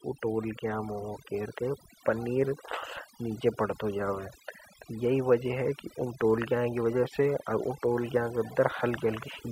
उटोल किया मौकेर के पनीर नीचे बढ़ते हुए तो यही वजह है कि उन। टोल के आएं की वजह से अगले टोलियाे की वजह